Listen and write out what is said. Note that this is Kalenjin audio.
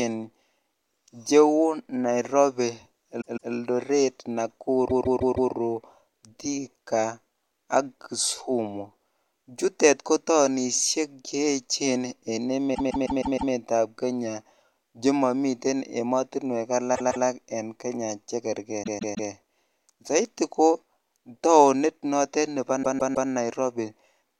cheuu Nairobi, Eldoret, Nakuru, Thika ak kisumu, chutet ko taonishek che echenen emetab Kenya chemomiten emotinwek alak en Kenya chekerke, soiti ko taonit notet nebo Nairobi